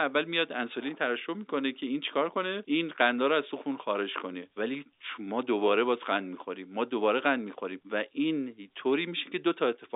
اول میاد انسولین ترشح میکنه که این چیکار کنه این قندا رو از تو خون خارج کنه ولی ما دوباره باز قند میخوریم ما دوباره قند میخوریم و این طوری میشه که دو تا اتفاق